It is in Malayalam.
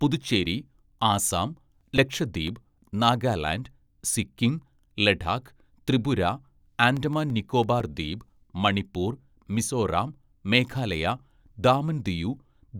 പുതുച്ചേരി, ആസ്സാം, ലക്ഷദ്വീപ്, നാഗാലാൻഡ്, സിക്കിം, ലഡാക്ക്, ത്രിപുര, ആൻഡമാൻ നിക്കോബാർ ദ്വീപ്, മണിപ്പൂർ, മിസ്സോറാം, മേഘാലയ, ദാമൻ ദിയു,